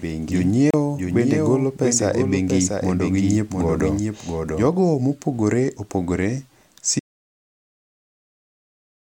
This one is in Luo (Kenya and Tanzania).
bengi. Jonyiewo bende golo pesa e bengi mondo ginyiep godo. Jogo ma opogore opogore siko